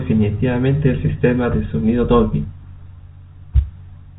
definitivamente el sistema de sonido Dolby.